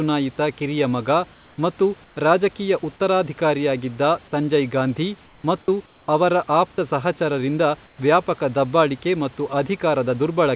ಅಚುನಾಯಿತ ಕಿರಿಯ ಮಗ ಮತ್ತು ರಾಜಕೀಯ ಉತ್ತರಾಧಿಕಾರಿಯಾಗಿದ್ದ ಸಂಜಯ್ ಗಾಂಧಿ ಮತ್ತು ಅವರ ಆಪ್ತ ಸಹಚರರಿಂದ ವ್ಯಾಪಕ ದಬ್ಬಾಳಿಕೆ ಮತ್ತು ಅಧಿಕಾರದ ದುರ್ಬಳಕೆ